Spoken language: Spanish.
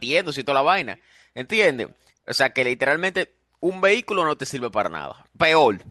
partiéndose y toda la vaina. ¿Entiendes? O sea que literalmente un vehículo no te sirve para nada. Peor